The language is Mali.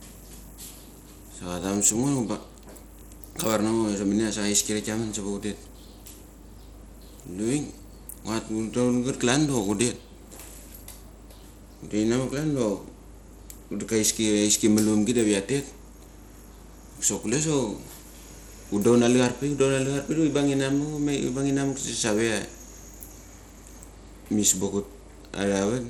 Sa katamensengo da ngu bang. Ka varnango ia asiminia heis ralik kiamen sa hut teth. Ngutlu vik nguat dunda hut kenget klan diva hundet, hundairit namak klan dok hundet ka heiski melvemgi klan da kiave kiatet. Sok kulesok hunda una lecher pik da huchie bang inamak uma hubank iname da save ia, Mrs Bokuth.